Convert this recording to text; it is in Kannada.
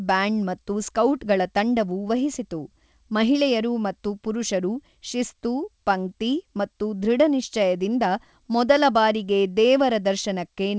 ಬ್ಯಾಂಡ್ ಮತ್ತು ಸ್ಕೌಟ್‌ಗಳ ತಂಡವು ವಹಿಸಿತು; ಮಹಿಳೆಯರು ಮತ್ತು ಪುರುಷರು ಶಿಸ್ತು, ಪಂಕ್ತಿ ಮತ್ತು ದೃಢನಿಶ್ಚಯದಿಂದ ಮೊದಲ ಬಾರಿಗೆ ದೇವರ ದರ್ಶನಕ್ಕೆ